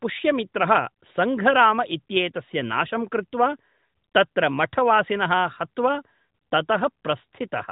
पुष्यमित्रः सङ्घराम इत्येतस्य नाशं कृत्वा तत्र मठवासिनः हत्वा, ततः प्रस्थितः।